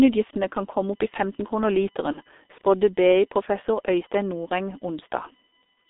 Bensinutgiftene kan komme opp i 15 kroner literen, spådde BI-professor Øystein Noreng onsdag.